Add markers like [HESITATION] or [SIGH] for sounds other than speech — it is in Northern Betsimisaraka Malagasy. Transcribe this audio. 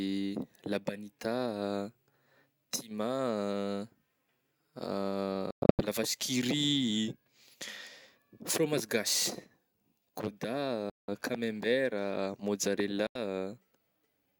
labanita ah, timà ah, [HESITATION] la vache qui rit, [NOISE] frômazy gasy, gôda, kamembera, mozzarella.